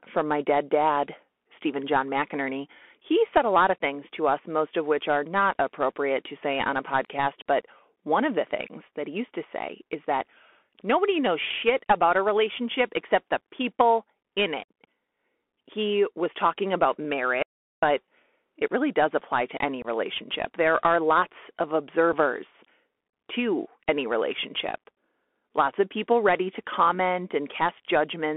from my dead dad, Stephen John McInerney. He said a lot of things to us, most of which are not appropriate to say on a podcast, but one of the things that he used to say is that nobody knows shit about a relationship except the people in it. He was talking about marriage, but it really does apply to any relationship. There are lots of observers to any relationship, lots of people ready to comment and cast judgments.